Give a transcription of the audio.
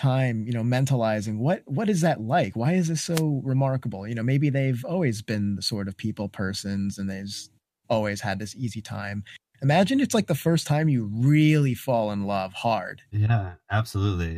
time, you know, mentalizing what what is that like? Why is this so remarkable? You know, maybe they've always been the sort of people persons and they've always had this easy time. Imagine it's like the first time you really fall in love hard. Yeah, absolutely.